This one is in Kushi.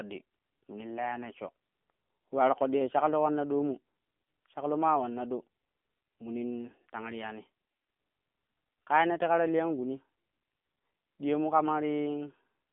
ƙoɗɗi munin la ya neshsho ule ular ƙoɗɗi shaklo ulanna doomu, shaklo maa ulanna ɗo munin tang riyani. Ƙa ye ne teka ta liyan guni diyamu kama ta